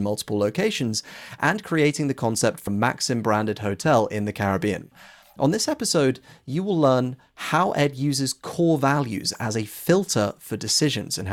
multiple locations and creating the concept for a Maxim branded hotel in the Caribbean. On this episode, you will learn how Ed uses core values as a filter for decisions and